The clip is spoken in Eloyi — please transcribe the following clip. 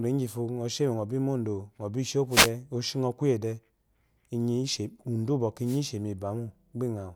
riyi layifo ngo bishi opu de, udu uwu bwɔkwɔ lnyi lshémi lbamo gba inyenyci